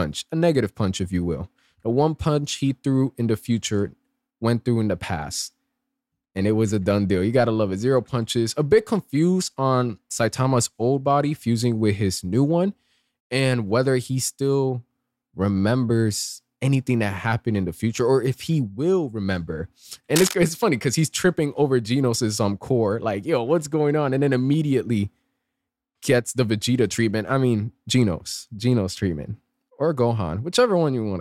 punch, a negative punch, if you will. The one punch he threw in the future went through in the past. And it was a done deal. You gotta love it. Zero punches. A bit confused on Saitama's old body fusing with his new one and whether he still remembers anything that happened in the future or if he will remember. And it's it's funny because he's tripping over Genos's um core, like, yo, what's going on? And then immediately gets the Vegeta treatment. I mean, Genos, Genos treatment. Or Gohan, whichever one you want